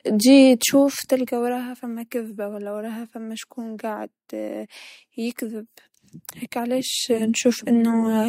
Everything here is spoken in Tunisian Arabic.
الأوبئة، طبعا الأوبئة الله لا يوزعها لكن التضخم الاقتصادي هو اللي